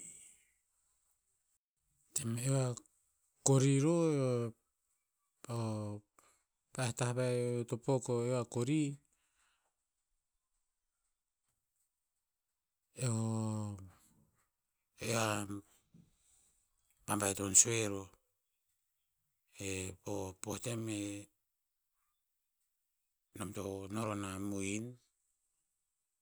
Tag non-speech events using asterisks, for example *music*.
tem eo a kori ro, *hesitation* pah tah ve eo to pok o eo he a kori, eo- eo a babaiton sue roh. E, poh tem e, nom to no rona mohin,